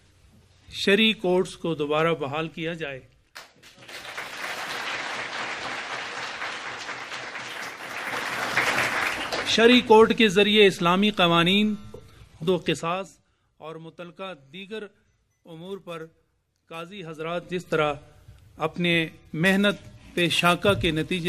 شری courts کو دوبارہ بحال کیا جائے شری کورٹ کے ذریعے اسلامی قوانین دو قصاص اور متعلقہ دیگر امور پر قاضی حضرات جس طرح اپنے محنت پیشاکہ کے نتیجے